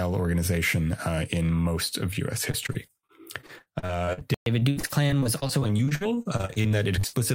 organization uh, in most of U.S. history. Uh, David Duke's Klan was also unusual uh, in that it explicitly